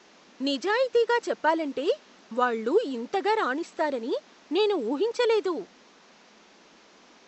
నిజాయితీగా చెప్పాలంటే వాళ్ళు ఇంతగా రాణిస్తారని నేను ఊహించలేదు.